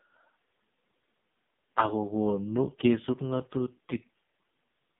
akokonu kisub ngotutik